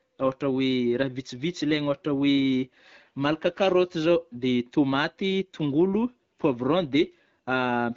a, ôhatra oe raha vitsivitsy ilaigna ôhatra oe malaka carotte zao, de tômaty, tongolo, poivron de ampiagna